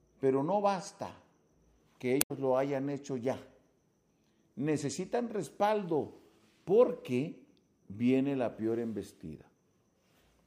Pero no basta que ellos lo hayan hecho ya, necesitan respaldo porque viene la peor embestida.